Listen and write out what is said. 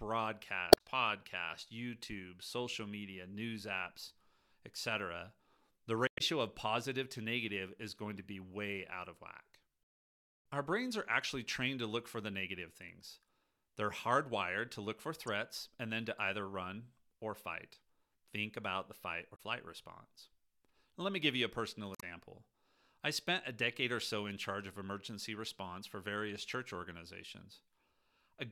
broadcast, podcast, YouTube, social media, news apps, etc., the ratio of positive to negative is going to be way out of whack. Our brains are actually trained to look for the negative things. They're hardwired to look for threats and then to either run or fight. Think about the fight or flight response. Now, let me give you a personal example. I spent a decade or so in charge of emergency response for various church organizations. A